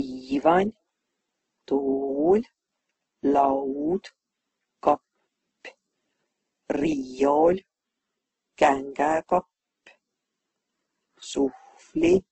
diivan, tuul, laud, kapp, riiol, kängäkapp, suhvli,